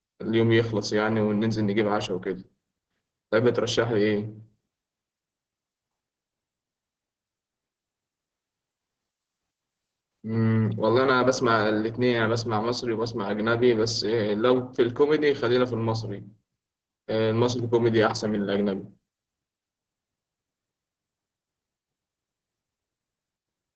اليوم يخلص يعني وننزل نجيب عشاء وكده تحب ترشح لي ايه مم والله انا بسمع الاتنين انا بسمع مصري وبسمع اجنبي بس أه لو في الكوميدي خلينا في المصري أه المصري كوميدي احسن من الاجنبي